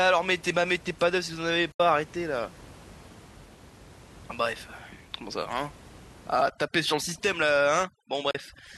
alors, mettez, bah, mettez pas d'œufs si vous n'en avez pas, arrêtez, là. Ah, Bref. Comment ça, hein? Ah, tapez sur le système, là, hein? Bon, bref.